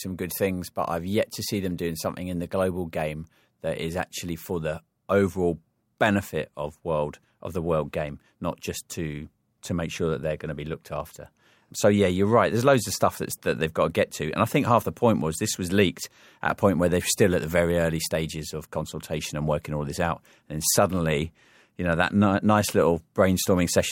some good things, but I've yet to see them doing something in the global game that is actually for the overall benefit of world of the world game, not just to to make sure that they're going to be looked after. So yeah, you're right. There's loads of stuff that's, that they've got to get to, and I think half the point was this was leaked at a point where they're still at the very early stages of consultation and working all this out, and suddenly you know that nice little brainstorming session